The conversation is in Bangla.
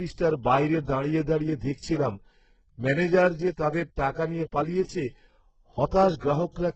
অফিসটার বাইরে দাঁড়িয়ে দাঁড়িয়ে দেখছিলাম, ম্যানেজার যে তাদের টাকা নিয়ে পালিয়েছে, হতাশ গ্রাহকরা